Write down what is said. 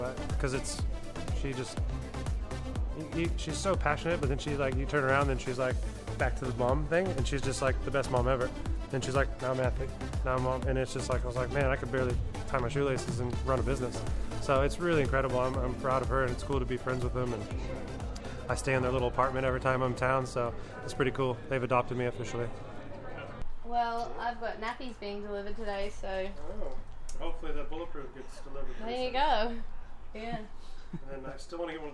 that because it's she just you, she's so passionate, but then she like you turn around and she's like back to the mom thing, and she's just like the best mom ever. And she's like, now I'm athlete, now I'm mom, and it's just like I was like, man, I could barely tie my shoelaces and run a business. So it's really incredible. I'm, I'm proud of her, and it's cool to be friends with them. And I stay in their little apartment every time I'm in town, so it's pretty cool. They've adopted me officially. Well, I've got nappies being delivered today, so. Oh, hopefully the bulletproof gets delivered. There you go. Yeah. and then I still want to get one of